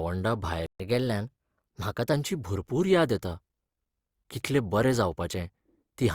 भावंडा भायर गेल्ल्यान म्हाका तांची भरपूर याद येता. कितले बरें जावपाचें तीं